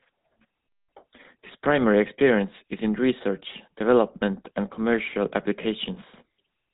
His primary experience is in research, development, and commercial applications.